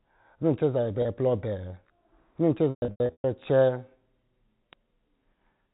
abɛɛ ɔsɔ̄ zabɛ plɔ abɛɛ plɔ abɛɛ, runo abɛɛ ɔsɔ̄ zabɛ plɔ abɛɛ plɔ acɛɛ,